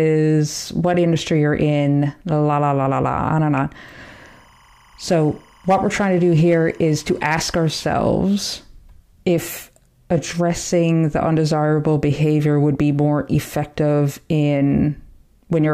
is, what industry you're in, la la la la la, on and on. So, what we're trying to do here is to ask ourselves if addressing the undesirable behavior would be more effective in when you're